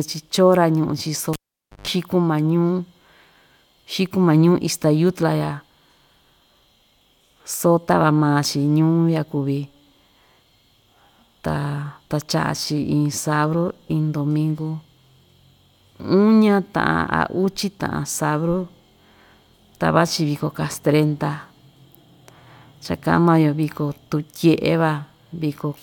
chora ñu'un‑chi soo xikun maa ñuu, xikun maa ñuu ixtayutla ya soo tava maa‑chi ñuu ya kuvi ta tacha'a‑chi iin sabru, iin ndominku uña ta'an a uchi ta'an sabru ta vachi viko kastendra cha ka'an maa‑yo viko tutye'e van, viko